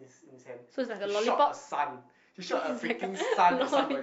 insane he shot a sun he shot a freaking sun at somebody